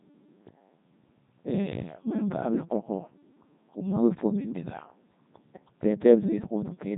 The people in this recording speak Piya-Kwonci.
eh ma yamba, appni khuggko mo we ffamin dhigga phepphezun is kuzun peedow